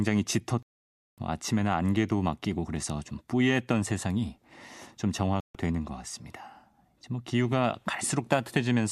굉장히 짙었고 뭐 아침에는 안개도 맡기고 그래서 좀 뿌예했던 세상이 좀 정화가 되는 것 같습니다. 이제 뭐 기후가 갈수록 따뜻해지면서